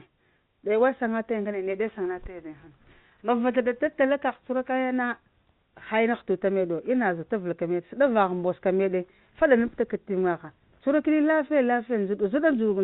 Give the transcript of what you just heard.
aya we saŋga taya ŋgane neɗe saŋa teya. Ma vazla ɗa tal tala kagh cuhura ya na ha ina hututa meɗ wo ina zo tavəl ka meŋ səɗaghva mboz ka meɗe faɗa-nab-taka ivuŋa gha cuhura kəni lafiya-lafiya zəɗa ndzuka